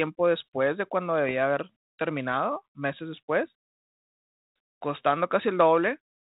tiempo después de cuando debía haber terminado, meses después, costando casi el doble